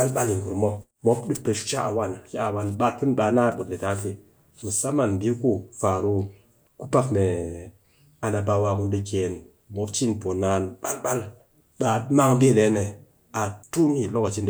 balbal mop dɨ pe shaawa an, baa putbaa na buut litafi musaman bii faru ku pak mee anabawa ku dɨ kyen, mop cin poo naan. balbal, baa a mang bii dee ni a tun yyi lokaci